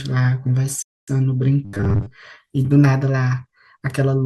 lá conversando, brincando, e do nada lá, aquela